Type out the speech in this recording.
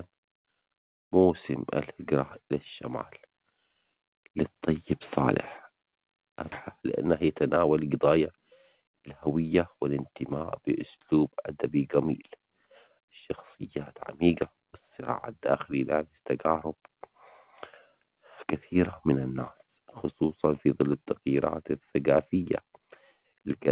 موسم الهجرة إلى الشمال للطيب صالح، أرشحه لأنه يتناول جضايا الهوية والانتماء بأسلوب أدبي جميل، شخصيات عميجة، الصراع الداخلي لتجارب كثيرة من الناس خصوصًا في كل التغييرات الثجافية الكذا